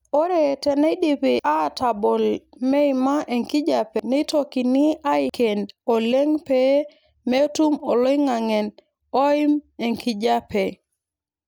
Ore teneidipi aatabol meima enkijape neitokini aaiken oleng pee metum iloing'ang'en ooim enkijape.